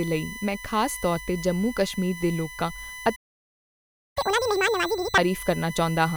ਲਈ ਮੈਂ ਖ਼ਾਸ ਤੌਰ ਤੇ ਜੰਮੂ ਕਸ਼ਮੀਰ ਦੇ ਲੋਕਾਂ ਅਤੇ ਉਨ੍ਹਾਂ ਦੀ ਮਹਿਮਾਨਨਵਾਜ਼ੀ ਦੀ ਵੀ ਤਾਰੀਫ਼ ਕਰਨਾ ਚਾਹੁੰਦਾ ਹਾਂ।